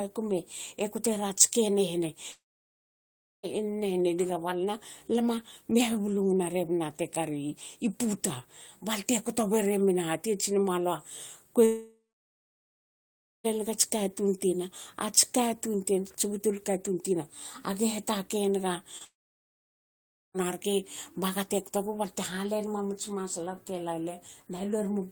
makum kotena rats ke nehne eniga balna lama me ha blungna rebna te kari puta balte kto beremen aha te tsinemalua kue nagats katun tina ats katun tin ats butulun katun tina age hatakei enaga wna rke bagate te kto gu balte halen ma mats masla bte lale naluermu